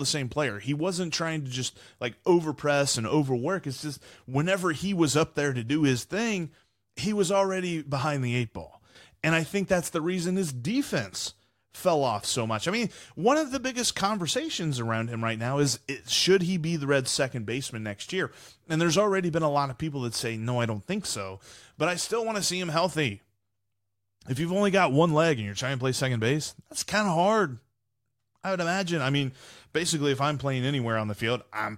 same player. He wasn't trying to just like overpress and overwork. It's just whenever he was up there to do his thing, he was already behind the eight ball. And I think that's the reason his defense fell off so much. I mean, one of the biggest conversations around him right now is it, should he be the Reds' second baseman next year? And there's already been a lot of people that say, no, I don't think so, but I still want to see him healthy. If you've only got one leg and you're trying to play second base, that's kind of hard. I would imagine. I mean, basically, if I'm playing anywhere on the field, I'm